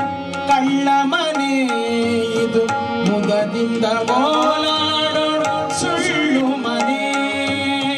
ಇದು ಮುದದಿಂದ ಓಲಾಡೋ ಸುಳ್ಳು ಮನೆ